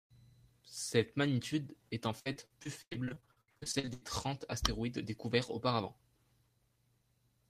Cette magnitude est en fait plus faible que celle des trente astéroïdes découverts auparavant.